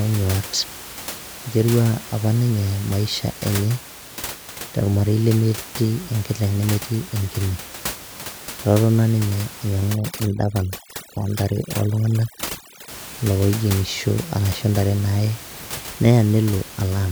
Noonyuat. Eiterua apa ninye maisha enye tolmarei lemetii enkiteng nemetii enkine. Etotona ninye ainyangu indapan oontare ooltungana looyiengisho aashu ntare naaye naa nelo alo